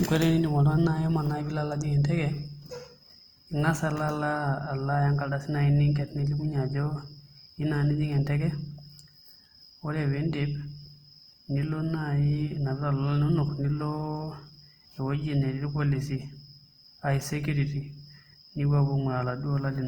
eninko oltung'ani pee ele ajing' enteke ing'as alo aya enkardasi naai nilimunyie ajo iyieu nilo ajing' enteke ore pee iindip nilo naai inapita ilolan linonok, nilo ewueji netii irpolisi ashu security nepuo aing'uraa ilolan